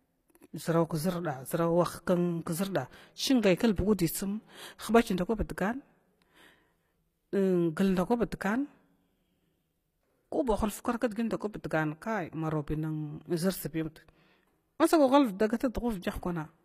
ʒrau kʒrada kwatr ʒrda chingai klbgudi tsm huba kyndaku ba dgan n glndakwa ba duga ku ba hulf kwar kdgiti ndaku ba duga, kai marobi ʒrtsi amud masaha ghav da ga ta dugh vlgyh kwan.